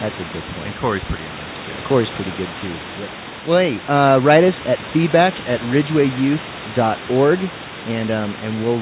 That's a good point. And Corey's pretty honest too. Corey's pretty good too. Yep. Well, hey, uh, write us at feedback at ridgewayyouth.org and um, and we'll